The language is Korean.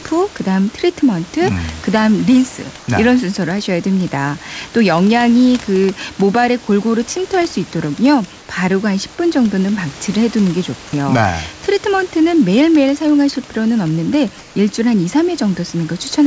그다음 트리트먼트, 음. 그다음 린스 네. 이런 순서로 하셔야 됩니다. 또 영양이 그 모발에 골고루 침투할 수 있도록요 바르고 한 10분 정도는 방치를 해두는 게 좋고요. 네. 트리트먼트는 매일매일 사용하실 필요는 없는데 일주일 한 2, 3회 정도 쓰는 걸